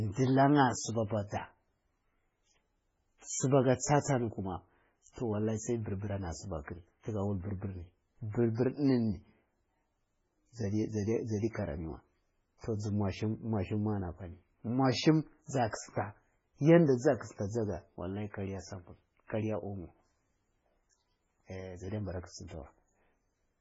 ndillan ah siba apa da sib aka cha-cha ni kuma tu wallai sai bur bur anna siba kiri tigga wul burbur ni, bur bur inini jadi jadi ka rami wei toh ju moshum ma ana pani, moshun ja kichinta yadda ti ja kichata jag a wallai karya sabul, karja omo iye jada npara kichinta wei